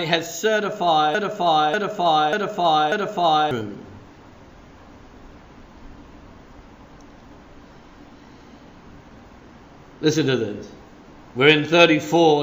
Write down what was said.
has certified true. Listen to this. We're in 34,